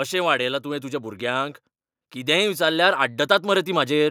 अशें वाडयलां तुवें तुज्या भुरग्यांक? कितेंय विचारल्यार आड्डतात मरे तीं म्हाजेर .